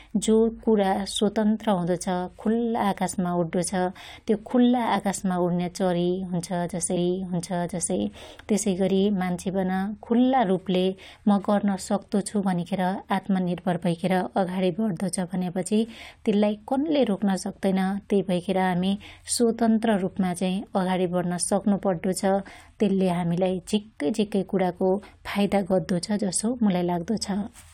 जो कुणा स्वतन्त्र हुदो छ खुल्ला आकासमा उड्डो छ त्यो खुल्ला आकाशमा उड्न्या चरी हुन्छ जसै त्यसैगरी मान्छे पन खुल्ला रुपले म गर्न सक्तो छु भनिखेर आत्मनिर्भर भैखेर अघाणी बढ्दछ भन्यापछि त्यन्लाई कन्लेइ रोक्न सक्तैन तैभैखेर हामि स्वतन्त्र रुपमा चाइ अघाणी बढ्न सक्नु पड्डो छ । तेल्ले हामिलाई झिक्कै झिक्कै कुणाको फाईदा गद्दो छ जसो मुलाई लाग्दो छ ।